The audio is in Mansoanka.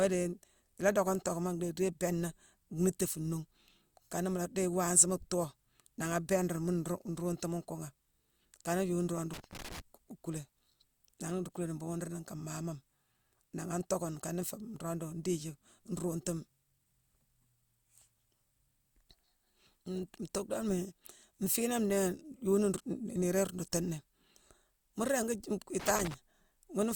la déye-ila docka ntockama dééye bééna nnhiiti fuu nuungh kaana mu la déye waansima thoo nangha a bééne ruune, mu nruutune mu kuughé. Kana yooni nroog nruu-ku-kuulé. Nangh na nruu kuulé ni mbhuunghurini nkaa maamoma. Nangha an tockama, nkana nféé nroog nruu ndiiji nruungtume. Ntuuckdamii-nfiiname nnéé yooni nruu-niirane ruundutini, mu ringi jong-n-n-itaagna. Ghune